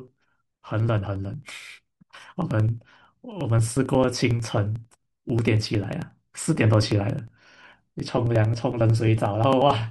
很冷很冷。我们我们试过清晨五点起来啊，四点多起来了，你冲凉冲冷水澡，然后哇，